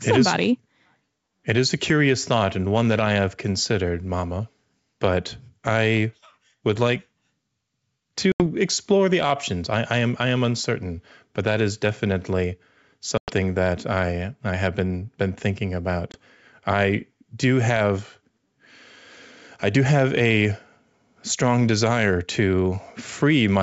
somebody. It is, it is a curious thought and one that I have considered, Mama, but I would like to explore the options. I, I am I am uncertain, but that is definitely something that I I have been been thinking about. I do have I do have a strong desire to free